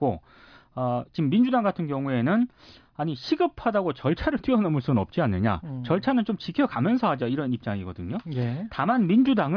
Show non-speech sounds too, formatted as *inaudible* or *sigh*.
있고 어, 지금 민주당 같은 경우에는 아니 시급하다고 절차를 *laughs* 뛰어넘을 수는 없지 않느냐. 음. 절차는 좀 지켜가면서 하자 이런 입장이거든요. 예. 다만 민주당은